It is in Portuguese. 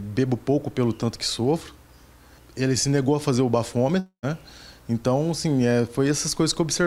bebo pouco pelo tanto que sofro. Ele se negou a fazer o bafômetro, né? Então, assim, é, foi essas coisas que eu observei